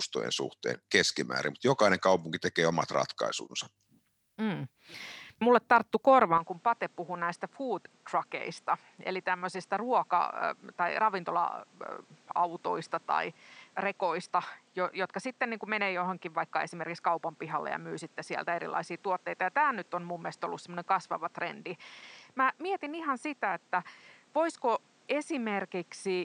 keskustojen suhteen keskimäärin, mutta jokainen kaupunki tekee omat ratkaisunsa. Mm mulle tarttu korvaan, kun Pate puhui näistä food truckeista, eli tämmöisistä ruoka- tai ravintola-autoista tai rekoista, jotka sitten niin kuin menee johonkin vaikka esimerkiksi kaupan pihalle ja myy sitten sieltä erilaisia tuotteita. Ja tämä nyt on mun mielestä ollut semmoinen kasvava trendi. Mä mietin ihan sitä, että voisiko esimerkiksi